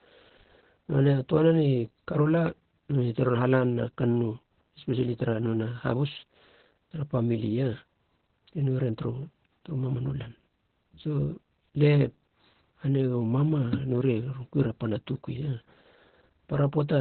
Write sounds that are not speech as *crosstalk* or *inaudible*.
nonei a toana ni karola. Nonei te ron hala nena kannou, espesili tara nona habus tara pamili *hesitation* e noeren turu mamanu lan. So lie u mama nori e ron kuira pana toukui. Para poata